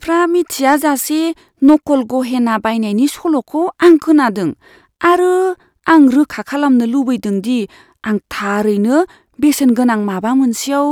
मिथियाजासे नखल गहेना बायनायनि सल'खौ आं खोनादों, आरो आं रोखा खालामनो लुबैदों दि आं थारैनो बेसेनगोनां माबा मोनसेयाव